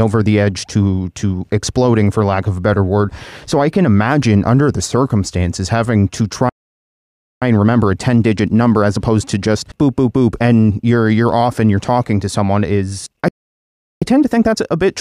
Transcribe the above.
over the edge to to exploding for lack of a better word so i can imagine under the circumstances having to try and remember a 10 digit number as opposed to just boop boop boop and you're you're off and you're talking to someone is i tend to think that's a bit